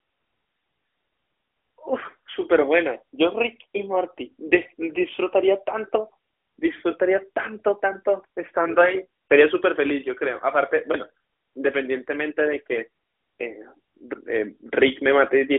Uf, súper buena. Yo, Rick y Morty, dis- disfrutaría tanto, disfrutaría tanto, tanto estando ahí. Sería súper feliz, yo creo. Aparte, bueno, independientemente de que eh, eh, Rick me mate